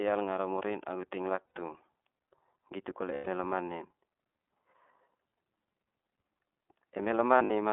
dea le ngara mori'n agu teing latung, nggitu kole eme le mane'n. eme le mane